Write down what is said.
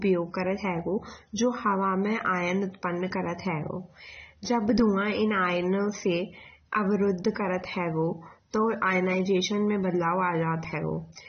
उपयोग करत हैगो। जो हवा में आयन उत्पन्न करत हैगो। जब धुआं एन आयनो से अवरुद्ध करत हैगो। तो आयनीगेशन में बदलाव आ जात हैगो।